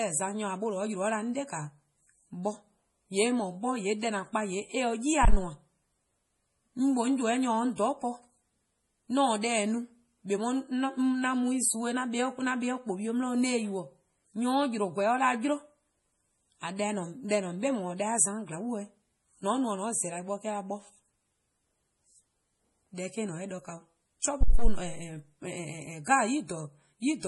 za :mor nyor 'nor 'yle :mor or 'da 'on 'dae: 'bor, :yee' 'bor deh :an kpa-' eh se 'yi-dih :nmor. 'Mor mlor 'on ybeh-' nyor :or 'ye-a 'on :dhororn' po. :mor 'on :taa deh no :eh 'beh 'an mu zue' 'an kpa :kpobie' 'di 'o 'on se-eh yubo:. :mor nyor 'yle :weh or 'da 'yle, deh or-: :on 'be :daa a za-a :glaa'e:on eh 'nyne :eh? :mor :on no-a 'o :on zela-eh bo-dih 'de or 'da 'bor, :yee' deh :ne 'de eh 'kpuh 'i 'o,